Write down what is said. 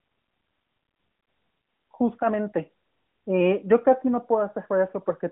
justamente. eh, yo casi no puedo hacer brazo porque